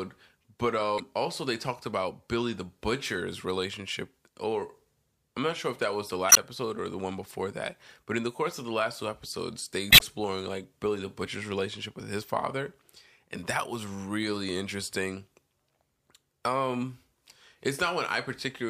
but um, also they talked about Billy the Butcher's relationship, or I'm not sure if that was the last episode or the one before that. But in the course of the last two episodes, they exploring like Billy the Butcher's relationship with his father, and that was really interesting. Um, it's not one I